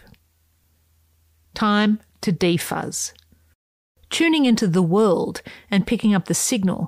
Time to defuzz. Tuning into the world and picking up the signal